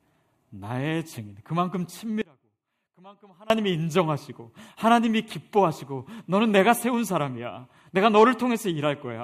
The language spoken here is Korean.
나의 증인. 그만큼 친밀하고 하나님이 인정하시고 하나님이 기뻐하시고 너는 내가 세운 사람이야. 내가 너를 통해서 일할 거야.